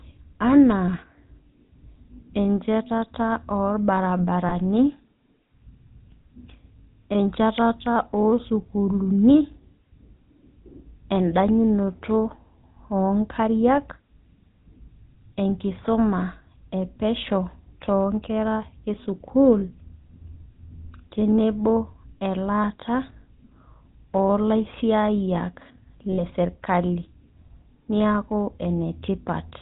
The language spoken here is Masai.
Anaa enchatata oo irbararani, enchatata oo sukulini, edanyunoto oo nkariak, enkisuma ee pesho toonkera esukul tenebo elata olaisiyiak serikali niaku enetipat.